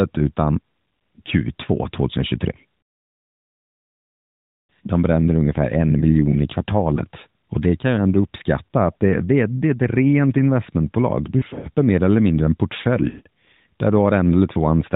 utan Q2 2023. De bränner ungefär en miljon i kvartalet. Och det kan jag ändå uppskatta att det, det, det är ett rent investmentbolag. Du köper mer eller mindre en portfölj där du har en eller två anställda